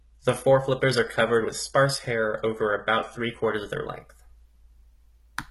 The foreflippers are covered with sparse hair over about three-quarters of their length.